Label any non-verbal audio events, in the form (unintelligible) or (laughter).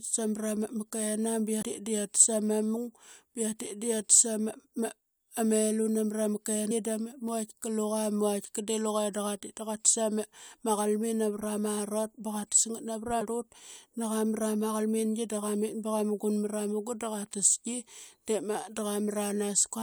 ba samra ma kena ba qia tit da qia tas ama mung ba qia tit da qia tas ama (unintelligible) elu namra ma kenaqi. Da muvaitka luqa (hesitation) (unintelligible) de luqe da qatit da qatas ama qalmin namra marot ba qa tas ngat navra arlut. (unintelligible) Qa mra ma qalmingi da qamit ba qa mugun mra ma munga da qataski dep magat da qamranas. Kua